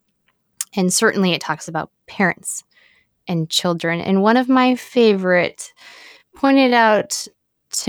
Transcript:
And certainly it talks about parents and children. And one of my favorite pointed out to